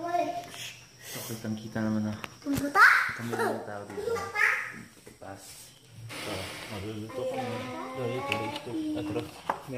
Uy! Kitang kita naman na. Kumputa? Kami na tao dito. Pass. So, ah, magluluto kami. na. Doy, ito, ito, ito.